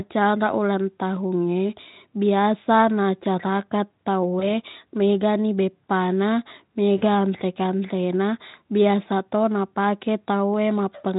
acara ulang tahungnge, biasa na acarakaq tauwe, megani beppana, mega anre-kanrena. Biasato napake tauwe